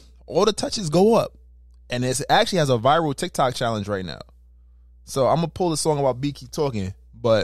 All the touches go up, and it actually has a viral TikTok challenge right now. So I'm gonna pull the song about B keep talking, but